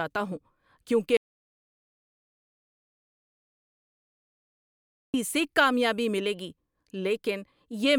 جاتا ہوں کیونکہ سے کامیابی ملے گی، لیکن یہ